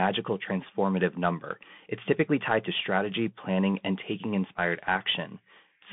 magical transformative number. It's typically tied to strategy, planning, and taking inspired action.